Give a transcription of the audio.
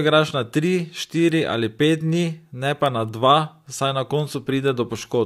igraš na tri, štiri ali pet dni, ne pa na dva, saj na koncu pride do poškodb.